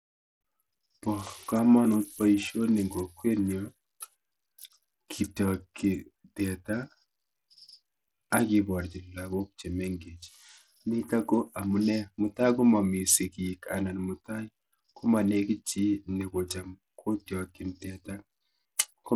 Bo komonut boisoni eng' kokwet nyu, kityokchi teta, akiborchin lagok che mengech. Nitok ko amune mutai mami sigik anan mutai komanekit chi, nekocham kotyokchin teta,